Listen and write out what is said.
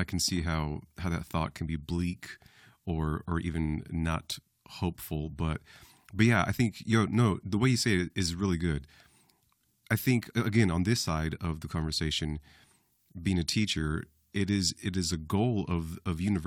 i can see how how that thought can be bleak or or even not hopeful but but yeah, I think yo no, the way you say it is really good. I think again on this side of the conversation, being a teacher, it is it is a goal of of